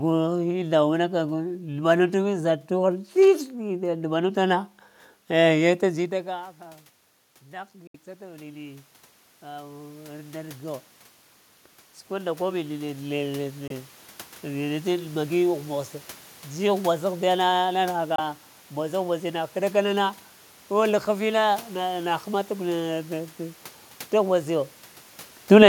aŋ ndaw məna ka zləgh gi dzata avlini ha nda rəgo skweɗ nda koɓibi gui ghumboso dzi ghumbos ahdiya mbaza mbaza na kaɗakana na ko lah hafina na həma to ghumbosyo tunda